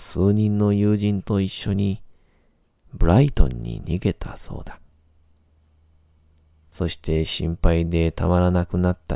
数人の友人と一緒にブライトンに逃げたそうだ。そして心配でたまらなくなった